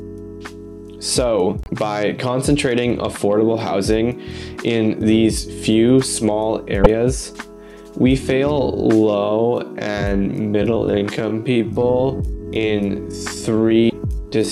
So, by concentrating affordable housing in these few small areas, we fail low and middle income people in three